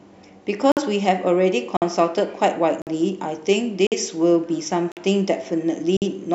because we have already consulted quite widely I think this will be something definitely